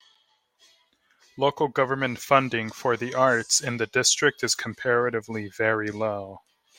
Local government funding for the arts in the district is comparatively very low.